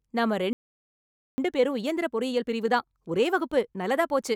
நாம ரெண்டு பேரும் இயந்திர பொறியியல் பிரிவு தான். ஒரே வகுப்பு நல்லதா போச்சு.